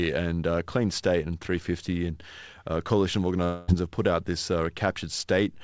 and uh, Clean State and 350 and uh, coalition of organisations have put out this uh, Captured State